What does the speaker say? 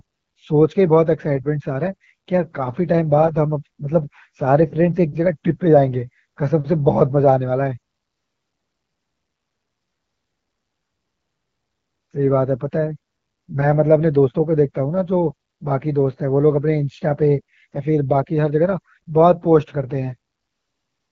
सोच के ही बहुत एक्साइटमेंट सा आ रहा है कि यार काफी टाइम बाद हम अप- मतलब सारे फ्रेंड्स एक जगह ट्रिप पे जाएंगे कसम से बहुत मजा आने वाला है सही बात है पता है मैं मतलब अपने दोस्तों को देखता हूँ ना जो बाकी दोस्त है वो लोग अपने इंस्टा पे या फिर बाकी हर जगह ना बहुत पोस्ट करते हैं